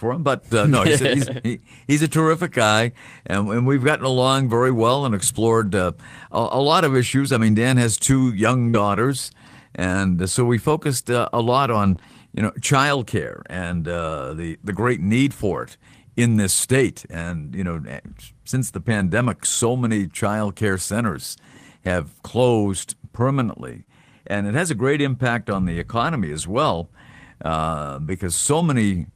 for him, but uh, no, he's a, he's, he, he's a, terrific guy, and, and, we've gotten along very well and explored a, a, lot of issues. I mean, Dan has two young daughters, and so we focused a lot on you know, childcare and uh, the the great need for it in this state. And you know, eh, since the pandemic, so many childcare centers have closed permanently, and it has a great impact on the economy as well, uh, because so many